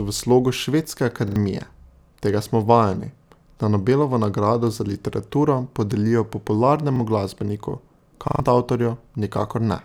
v slogu Švedske akademije, tega smo vajeni, da Nobelovo nagrado za literaturo podelijo popularnemu glasbeniku, kantavtorju, nikakor ne.